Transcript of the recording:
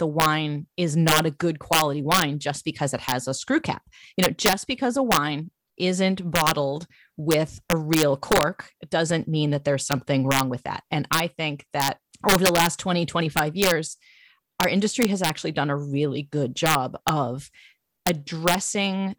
the wine is not a good quality wine just because it has a screw cap. You know, just because a wine isn't bottled with a real cork, it doesn't mean that there's something wrong with that. And I think that over the last 20, 25 years, our industry has actually done a really good job of addressing